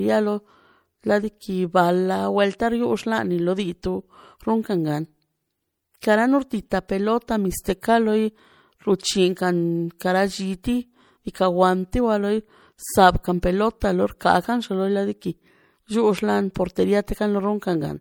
loi la diki balaw welto ri liarlos la runkan gan kara nortita pelota misteka loi ruchinkan kara lliti ika wanti wa loi sanka ti pelota lorkagan to loi diki lluch lan porterian ganga